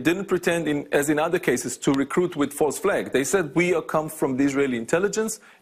didn't pretend, in, as in other cases, to recruit with false flag. They said, we are come from the Israeli intelligence